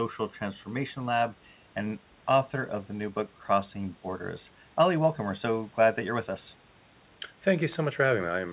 Social Transformation Lab, and author of the new book Crossing Borders. Ali, welcome. We're so glad that you're with us. Thank you so much for having me. I'm